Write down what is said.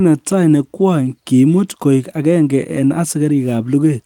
netai ne kwony kiimut koik agenge en asikarikab luget